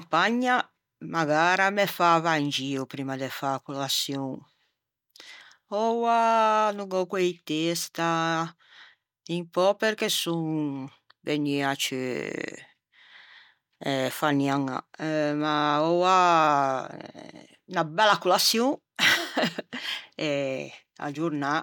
campagna magara me fava un gio primma de fâ colaçion. Oua no gh'o guæi testa, un pö perché son vegnua ciù feniaña ma oua unna bella colaçion e a giornâ